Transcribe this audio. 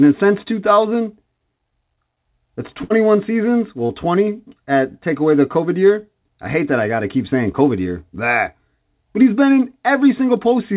And then since 2000, that's 21 seasons. Well, 20 at take away the COVID year. I hate that I got to keep saying COVID year. Blah. But he's been in every single postseason